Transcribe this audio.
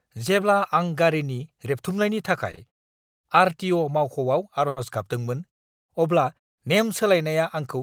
जेब्ला आं गारिनि रेबथुमनायनि थाखाय आर.टि.अ'. मावख'आव आर'ज गाबदोंमोन, अब्ला नेम सोलायनाया आंखौ